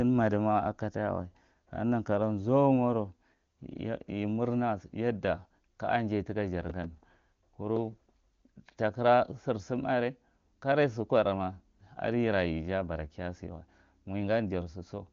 chin madima ako kataiwa ka neghi nan karouwan zumarou imur yadda kaan jay tika jar gan kùra ta kira sisam are kare sukarma adiyera yekiya bara kiya siwa moya gan jar sudso